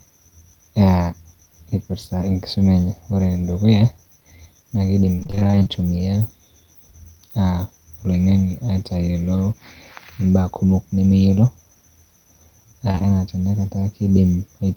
aah eipirta enkisoma enye. Ore enedukuya naa keidim nkera aitumiyia aah olong'ange aatayiolo mbaa kumok nemeyiolo, anaa tenakata keidim